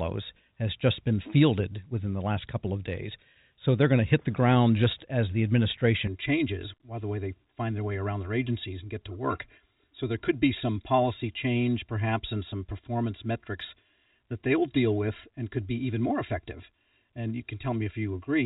fellows has just been fielded within the last couple of days. So they're going to hit the ground just as the administration changes, by the way they find their way around their agencies and get to work. So there could be some policy change, perhaps, and some performance metrics that they'll deal with and could be even more effective. And you can tell me if you agree.